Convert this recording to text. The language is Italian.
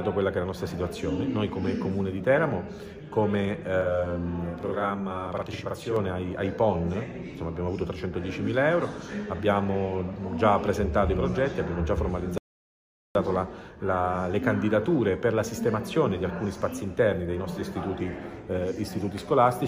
quella che è la nostra situazione, noi come Comune di Teramo, come ehm, programma partecipazione ai, ai PON, insomma, abbiamo avuto 310.000 euro, abbiamo già presentato i progetti, abbiamo già formalizzato la, la, le candidature per la sistemazione di alcuni spazi interni dei nostri istituti, eh, istituti scolastici,